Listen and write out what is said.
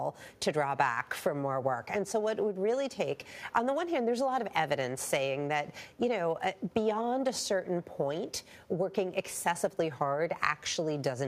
to draw back from more work. And so what it would really take on the one hand, there's a lot of evidence saying that, you know, uh, beyond a certain point, working excessively hard actually doesn't